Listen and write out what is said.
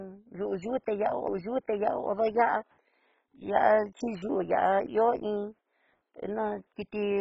yu yuté oduya'á ya'á niyuya ihó iin kiti